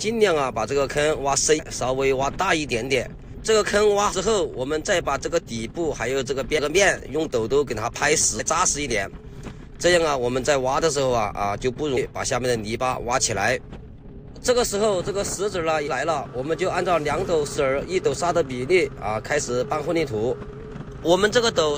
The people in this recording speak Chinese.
尽量啊把这个坑挖深稍微挖大一点点。这个坑挖之后，我们再把这个底部还有这个边个面用抖抖给它拍实、扎实一点。这样啊，我们在挖的时候啊啊就不容把下面的泥巴挖起来。这个时候，这个石子儿呢也来了，我们就按照两斗石子儿一斗沙的比例啊，开始拌混凝土。我们这个斗